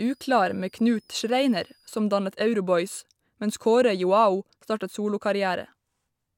uklar med Knut Schreiner, som dannet Euroboys, mens Kåre Joao startet solokarriere.